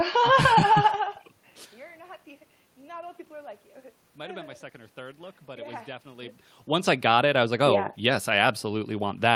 you. You're not the not all people are like you. Might have been my second or third look, but yeah. it was definitely once I got it, I was like, oh yeah. yes, I absolutely want